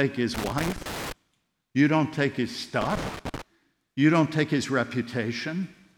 take his wife, you don't take his stuff, you don't take his reputation,